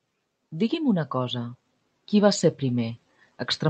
Digui'm una cosa, ¿qui va ser primer,